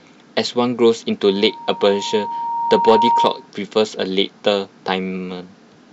as one grows into late the body clock prefers A later time